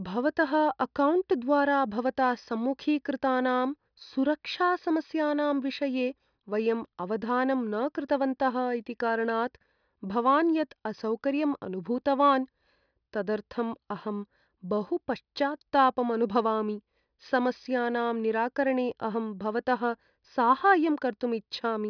भवतः अकौण्ट्द्वारा भवता सम्मुखीकृतानां सुरक्षासमस्यानां विषये वयम् अवधानं न कृतवन्तः इति कारणात् भवान् यत् असौकर्यं अनुभूतवान्, तदर्थम् अहं बहु पश्चात्तापम् अनुभवामि, समस्यानां निराकरणे अहं भवतः साहाय्यं कर्तुम् इच्छामि।